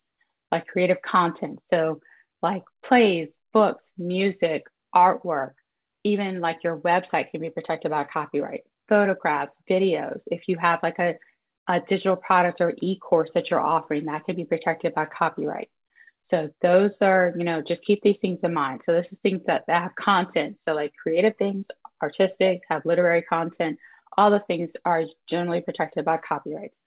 like creative content. So, like plays, books, music, artwork, even like your website can be protected by copyright, photographs, videos. If you have like a, a digital product or e course that you're offering, that can be protected by copyright. So, those are, you know, just keep these things in mind. So, this is things that, that have content. So, like creative things, artistic, have literary content, all those things are generally protected by copyrights.